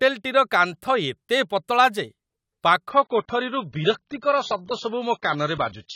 ହୋଟେଲଟିର କାନ୍ଥ ଏତେ ପତଳା ଯେ ପାଖ କୋଠରୀରୁ ବିରକ୍ତିକର ଶବ୍ଦସବୁ ମୋ କାନରେ ବାଜୁଛି।